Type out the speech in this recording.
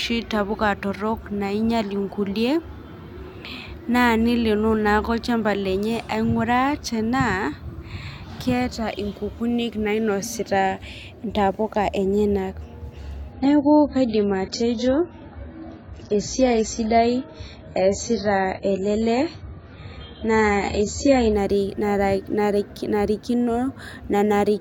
loshi tapuka torrok nainyial inkulie naa nileeno naake olchamba lenye aing'uraa tenaa keeta inkukunik nainosita intapuka enyenak neku kaidim atejo esiai sidai esita ele lee naa esiai nare narikino nanarikino